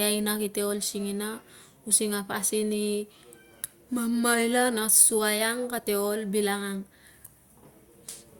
aina kite ol singina using a pasin i mamaila na suai ang kate ol bilangang